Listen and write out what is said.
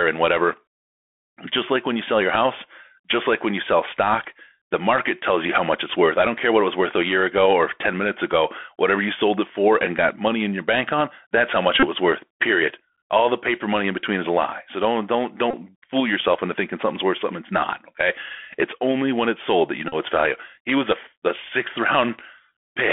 and whatever just like when you sell your house, just like when you sell stock, the market tells you how much it's worth. I don't care what it was worth a year ago or 10 minutes ago, whatever you sold it for and got money in your bank on, that's how much was worth. Period. All the paper money in between is a lie. So don't don't don't fool yourself into thinking something's worth something it's not, okay? It's only when it's sold that you know its value. He was a a 6th round pick.